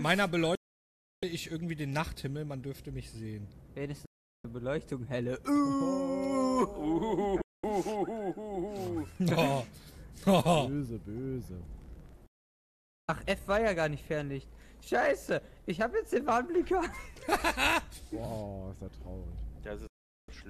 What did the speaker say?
meiner Beleuchtung ich irgendwie den Nachthimmel, man dürfte mich sehen. Wenigstens Beleuchtung helle. Uh. oh. Oh. Böse, böse. Ach, F war ja gar nicht Fernlicht. Scheiße, ich habe jetzt den Warnblinker. wow, ist ja traurig. Das ist schlimm.